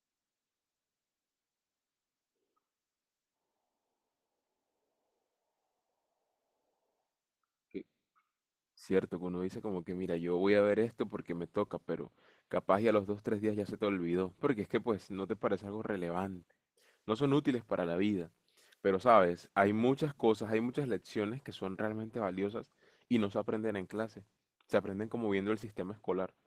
Que- Cierto, que uno dice como que, mira, yo voy a ver esto porque me toca, pero capaz y a los dos, tres días ya se te olvidó, porque es que pues no te parece algo relevante. no son útiles para la vida. Pero sabes, hay muchas cosas, hay muchas lecciones que son realmente valiosas y no se aprenden en clase. Se aprenden como viendo el sistema escolar.